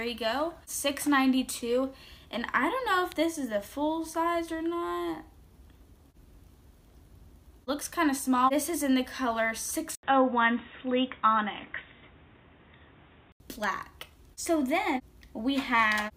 you go, $6.92. And I don't know if this is a full size or not. Looks kind of small. This is in the color 601 Sleek Onyx Black. So then we have